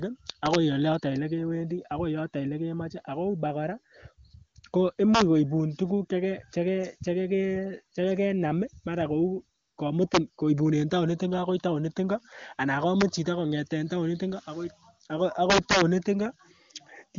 ih akoi oloton elekewendii akoi yoton elekemoche ako uber kora ko imuch koibun tuguk cheke cheke chekekenam ih mara kou komutin koibun en taonit ngo akoi taonit ngo anan komut chito kong'eten taonit ngo akoi taonit ngo